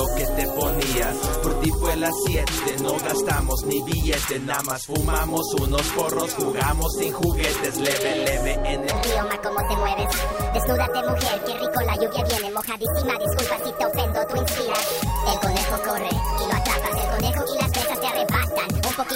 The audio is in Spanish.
las 7 No gastamos ni billete, nada más fumamos unos porros Jugamos sin juguetes, leve, leve en el río Ma, como te mueves Desnúdate mujer, qué rico la lluvia viene Mojadísima, disculpa si te ofendo, tú inspiras El conejo corre y lo atrapas El conejo y las presas te arrebatan Un